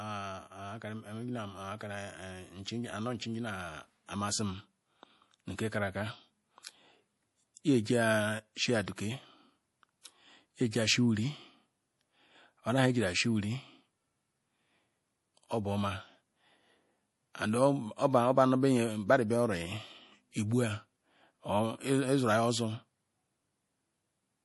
nkarim emigidam nchijina amasi ni keh karaka iyejia bia dakeh iyelia shi wuri mada ijiri-ah eshi nuri obo egbu-ah ro lzora your ozuoh